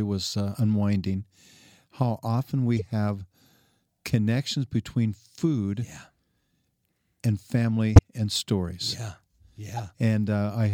was uh, unwinding, how often we have connections between food yeah and family and stories. Yeah, yeah. And uh, I